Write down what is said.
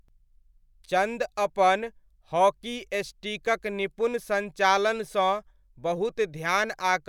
चन्द अपन हॉकी स्टिकक निपुण सञ्चालनसँ बहुत ध्यान